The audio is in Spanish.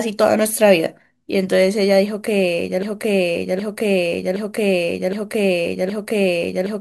casi toda nuestra vida. Y entonces ella dijo que ella lo